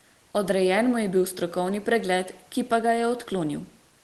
Odrejen mu je bil strokovni pregled, ki pa ga je odklonil.